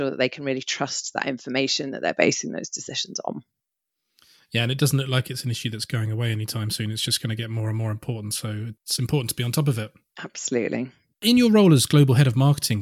sure that they can really trust that information that they're basing those decisions on. Yeah, and it doesn't look like it's an issue that's going away anytime soon. It's just going to get more and more important. So it's important to be on top of it. Absolutely. In your role as global head of marketing,